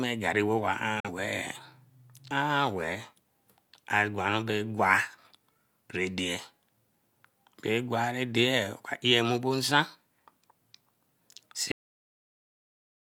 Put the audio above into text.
garri tan wa ahn weeh, agwanru bae waa baree deye. Bae gwanru deye, oka iye nmu abonsan seenye